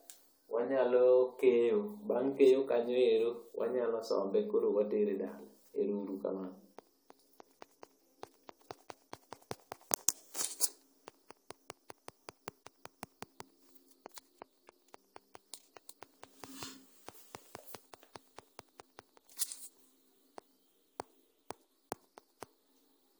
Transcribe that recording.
wanyalo keyo. Bang' keyo kanyo ero, wanyalo sombe koro watere dala. Ero uru kamano.